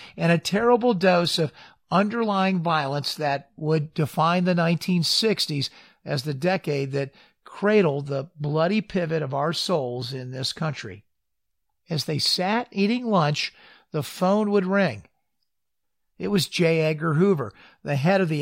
and a terrible dose of underlying violence that would define the 1960s as the decade that cradled the bloody pivot of our souls in this country. As they sat eating lunch, the phone would ring. It was J. Edgar Hoover, the head of the